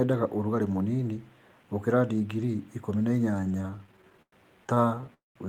mendaga ũrugarĩ mũnini gũkĩra digiri ikũmi na inyanya ta